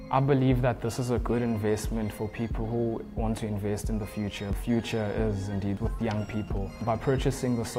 I believe that this is a good investment for people who want to invest in the future. The future is indeed with young people. By purchasing the